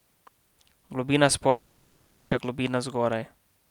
Globina spodaj, večja globina zgoraj.